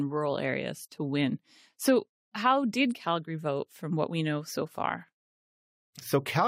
and rural areas to win. So, how did Calgary vote from what we know so far? So, Calgary